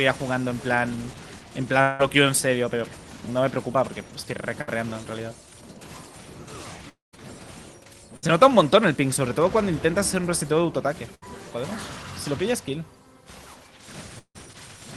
jugando en plan en plan solo Q en serio, pero no me preocupa porque estoy recarreando en realidad. Se nota un montón el ping, sobre todo cuando intentas hacer un reseteo de autoataque. ¿Podemos? Si lo pilla es kill.